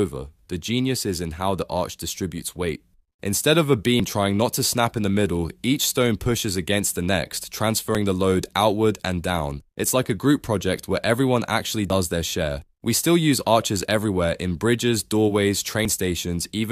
over. The genius is in how the arch distributes weight. Instead of a beam trying not to snap in the middle, each stone pushes against the next, transferring the load outward and down. It's like a group project where everyone actually does their share. We still use arches everywhere in bridges, doorways, train stations, even